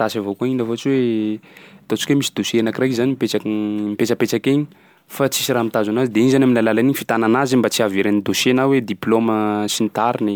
avao koa igny laha ohatsy hoe ataontsika hoe misy dosie anakiraiky zany mipetsak- mipetsapetsaky egny fa tsisy raha mitazo anazy, de igny zany amin'ny alalan'iny fitana anazy mba tsy hahavery gny dosie na hoe diplaoma sy ny tariny.